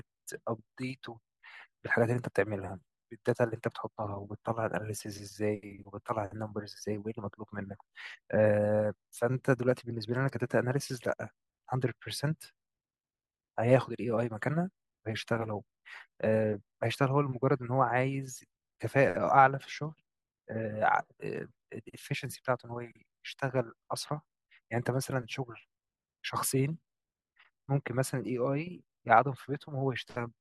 بتابديته بالحاجات اللي انت بتعملها بالداتا اللي انت بتحطها وبتطلع الاناليسيز ازاي وبتطلع النمبرز ازاي وايه اللي مطلوب منك آه، فانت دلوقتي بالنسبه لنا كداتا اناليسيز لا 100% هياخد الاي اي مكاننا وهيشتغل هو آه، هيشتغل هو لمجرد ان هو عايز كفاءة اعلى في الشغل الافشنسي بتاعته ان هو يشتغل اسرع يعني انت مثلا شغل شخصين ممكن مثلا الاي اي يقعدهم في بيتهم وهو يشتغل